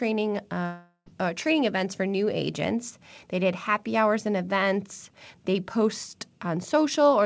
training. Uh, uh, training events for new agents. They did happy hours and events. They post on social or